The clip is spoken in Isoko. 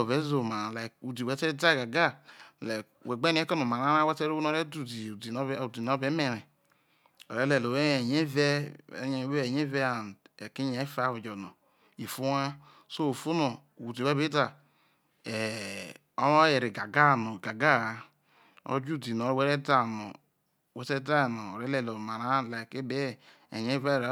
idho̠ve̠ zio̠ whe̠ oma ha uke udi whe̠ te dai gaga like whe̠ ghe epano̠ no̠ omara rro̠ ha whe̠te rro̠ ohwo no̠ o̠re̠ da udi udu udi no̠ obe mere o re lelel owhe ya eya eve̠ whe wo eyero eve̠ and oghe̠re̠ ke̠ eyea efano fo ha so ufo no̠ udi no̠ udi no̠ whe be da ee o̠ were gaga ha ojo udi no̠ whe̠ re̠ da no̠ whe te dai no̠ ore̠ lelel omo ra like ekpe eyao eve̠ ro